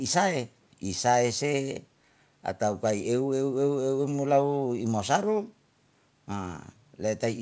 sae. Isae se, ataukah i eu eu eu eu eu mulau i mosaru, letei